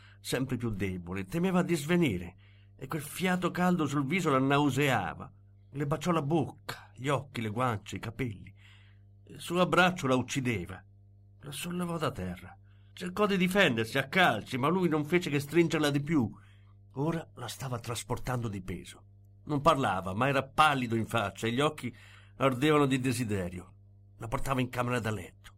sempre più debole, temeva di svenire, e quel fiato caldo sul viso la nauseava. Le baciò la bocca, gli occhi, le guance, i capelli. Il suo abbraccio la uccideva. La sollevò da terra. Cercò di difendersi a calci, ma lui non fece che stringerla di più. Ora la stava trasportando di peso. Non parlava, ma era pallido in faccia e gli occhi ardevano di desiderio. La portava in camera da letto.